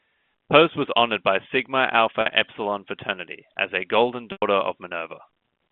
Post was honored by Sigma Alpha Epsilon fraternity as a "Golden Daughter of Minerva".